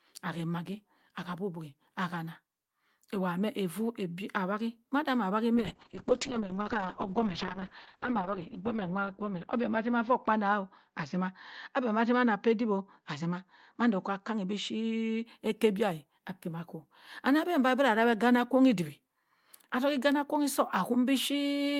aha maggi aha aboboyi aha anna awowbhme avu aa biy awaki mada ama awaki mẹ kpo tin emma nwa ha ogowmi ezanga ama awaki abanbi atzima avokpa ana atzima abanbi atzima anna pa eduwi atzima mando kwa akane biphyit eka oba akima ako anna bẹnn bi amma rawa ekanna eduwi atsini ekanna akoniy so awohm biphyt